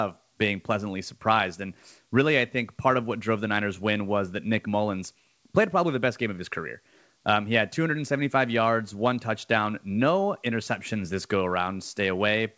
being pleasantly surprised. And really I think part of what drove the Niners win was that Nick Mullens played probably the best game of his career. Um, he had 275 yards, one touchdown, no interceptions this go around. Stay away,